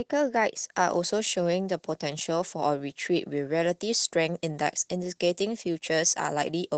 technical guides are also showing the potential for a retreat with relative strength index indicating futures are likely